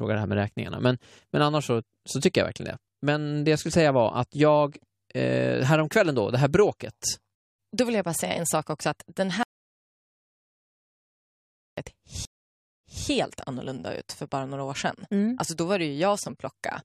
frågade det här med räkningarna. Men, men annars så, så tycker jag verkligen det. Men det jag skulle säga var att jag, eh, häromkvällen då, det här bråket, då vill jag bara säga en sak också, att den här sett helt annorlunda ut för bara några år sedan. Mm. Alltså då var det ju jag som plockade